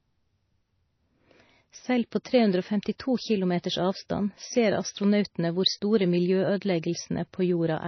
Selv på trehundreogfemtito kilometers avstand ser astronautene hvor store miljøødeleggelsene på jorda